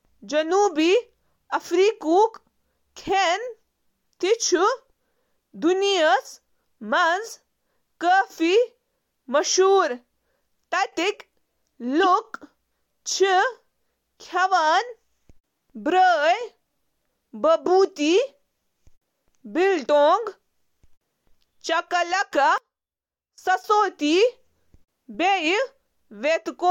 چکالاکا تہٕ پاپ چھِ پرٛٮ۪تھ جنوٗبی افریقی ڈِنر ٹیبلَس پٮ۪ٹھ مرکٔزی مُقام۔ چکالکا چھُ اکھ سبزی ہُنٛد سِیوٚن یُس گنٛڈٕ، ٹماٹر، مَرٕژ، گاجر، سیٖم تہٕ مسالہٕ سۭتۍ بناونہٕ چھُ یِوان، تہٕ یہِ چھُ اکثر سردی دِنہٕ یِوان۔ پاپ، ییٚمیُک مطلب چُھ 'دلہٕ'، چُھ امریکی گرٹس سۭتۍ رلان تہٕ یہٕ چُھ اکھ نشاستہٕ دار سِیوٚن یُس سفید مکئی مکئی سۭتۍ بناونہٕ چُھ